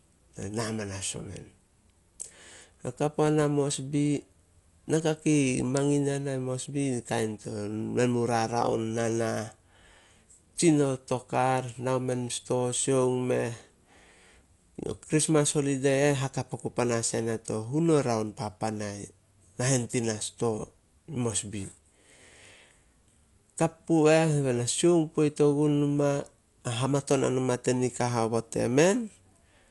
Na hamanas omen. Na ka puana Mosbi, na ka kei mangin yana i Mosbi, kain to, men raraon, nanah, tsin on to kar nao men sto sioung meh. Krismas holidei eh, hakap oku panas yana to hunuo raon papan ai nahen tina sto, Mosbi. Kap pu eh bai na sioung poit ogun numa, hamatonan oma ta nika haobot temen,